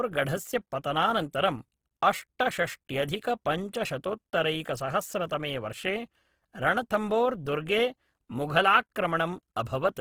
चित्तोर्गढस्य पतनानन्तरं अष्टषष्ट्यधिकपञ्चशतोत्तरैकसहस्रतमे वर्षे रणथम्बोर् दुर्गे मुघलाक्रमणम् अभवत्।